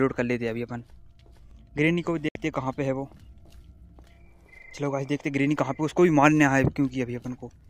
load कर लेते अभी अपन ग्रेनी को भी देखते हैं कहाँ पे है वो चलो गाइस देखते ग्रेनी कहाँ पे उसको भी मारने आया क्योंकि अभी अपन को